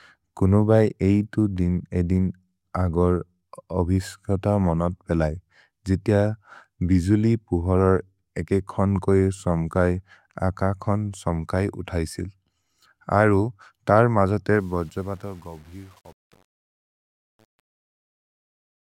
कुनो भै एइ तु दिन् ए दिन् अगर् अभिस्कत मनत् पेलै, जितिअ बिजुलि पुहोरर् एखे खोन् कोइर् सम्कै अक खोन् सम्कै उथैसिल्। अरु तर् मजते बर्जोपतर् गभिर् क्सब्द। किसुमन् मनोहर् बबे